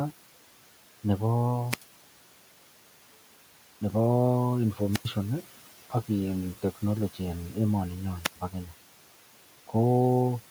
nebo information ii ak in ]technology en emoninyon nebo Kenya, ko